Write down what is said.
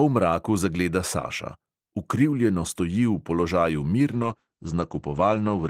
polmraku zagleda saša: ukrivljeno stoji v položaju mirno, z nakupovalno